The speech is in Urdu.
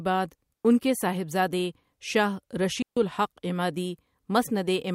بعد ان کے صاحبزادے شاہ رشیدالحق عمادی مسند